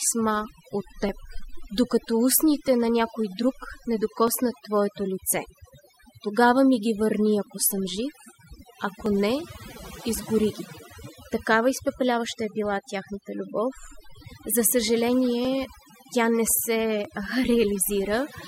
писма от теб – докато устните на някой друг не докоснат твоето лице. Тогава ми ги върни, ако съм жив, ако не, изгори ги. Такава изпепеляваща е била тяхната любов. За съжаление, тя не се реализира.